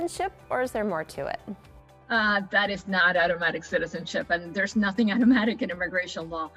or is there more to it? uh, that is not automatic citizenship, and there's nothing automatic in immigration law.